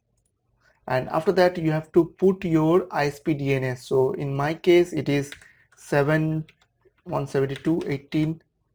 and after that you have to put your ISP DNS so in my case it is 7 172 18